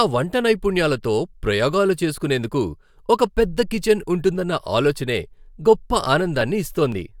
వంట నైపుణ్యాలతో ప్రయోగాలు చేసుకునేందుకు ఒక పెద్ద కిచన్ ఉంటుందన్న ఆలోచనే గొప్ప ఆనందాన్ని ఇస్తోంది.